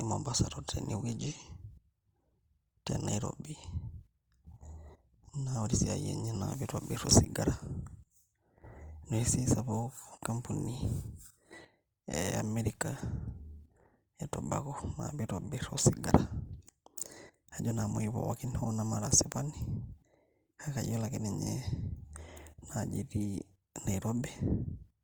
Mombasa Road tenewueji te Nairobi naa ore esiai enye naa piitobirr osigara ninye esiai sapuk enkampuni e America e Tobacco naa piitobirr osigara ajo naa imuain pookin hoo namara asipani kake ayiolo ake ninye ajo etii Nairobi,